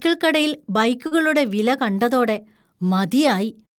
കടയിൽ ബൈക്കുകളുടെ വില കണ്ടതോടെ മതിയായി.